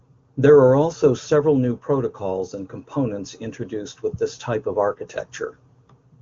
There are also several new protocols and components introduced with this type of architecture.